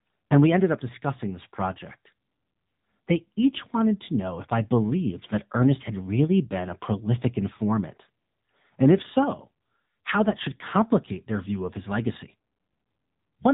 and we ended up discussing this project. They each wanted to know if I believed that Ernest had really been a prolific informant, and if so, how that should complicate their view of his legacy. One